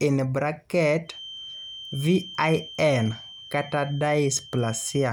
(VIN), kata dysplasia.